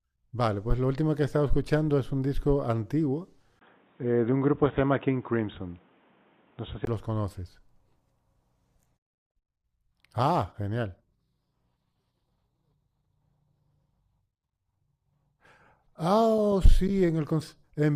Vale, pues lo último que he estado escuchando es un disco antiguo eh, de un grupo que se llama King Crimson. No sé si los conoces. Ah, genial. Ah, oh, sí, en, el, cons- en,